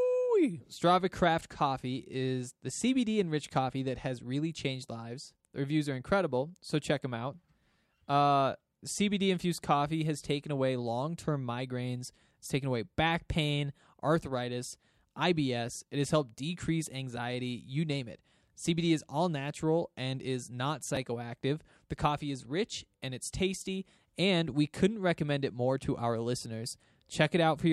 Strava Craft Coffee is the CBD enriched coffee that has really changed lives. The reviews are incredible, so check them out. Uh, CBD infused coffee has taken away long term migraines, it's taken away back pain, arthritis, IBS. It has helped decrease anxiety, you name it. CBD is all natural and is not psychoactive. The coffee is rich and it's tasty and we couldn't recommend it more to our listeners. Check it out for